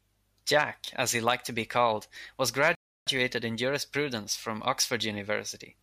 Jack, as he liked to be called, was graduated in jurisprudence from Oxford University.